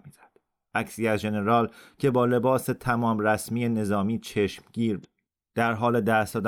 میزد عکسی از ژنرال که با لباس تمام رسمی نظامی چشمگیر در حال دست دادن